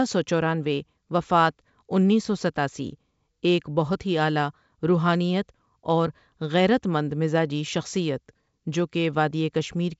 سوچورینوے وفات انیس سو ستاسی ایک بہت ہی اعلی روحانیت اور غیرتمند مذاجی شخصیت جوکہ وادی کشمیر